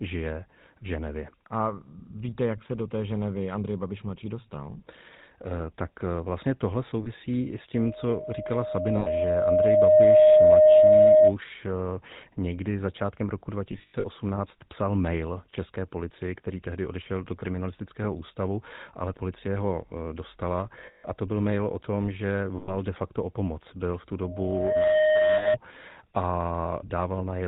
žije v Ženevě. A víte, jak se do té Ženevy Andrej Babiš mladší dostal? Eh, tak eh, vlastně tohle souvisí i s tím, co říkala Sabina, že Andrej Babiš mladší už eh, někdy začátkem roku 2018 psal mail české policii, který tehdy odešel do kriminalistického ústavu, ale policie ho dostala a to byl mail o tom, že volal de facto o pomoc. Byl v tu dobu na Krymu a dával najevo,